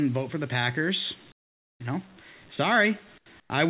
vote for the Packers, you know, sorry, I